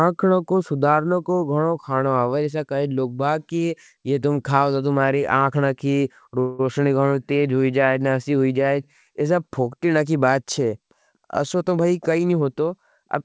आखनों को सुधारनों को घणों खाणों आवाई, ये तुम खाओ तो तुम्हारी आखन की रोशनी घणों तेज हुई जाएज। नासी हुई जाएज, ये सब फुक्टी नकी बात छे, असो तो भाई कही नहीं होतो। अब